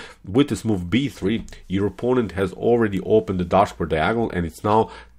with this move b3, your opponent has already opened the dark square diagonal, and it's now